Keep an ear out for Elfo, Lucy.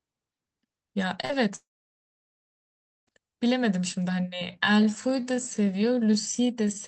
Ya evet bilemedim şimdi hani Elfo'yu da seviyor, Lucy'yi de seviyor